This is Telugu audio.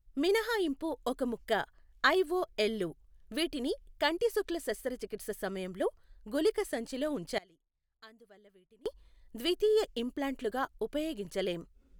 మినహాయింపు ఒక ముక్క ఐఓఎల్లు, వీటిని కంటిశుక్ల శస్త్రచికిత్స సమయంలో గుళిక సంచిలో ఉంచాలి, ద్వితీయ ఇంప్లాంట్లుగా ఉపయోగించలేం.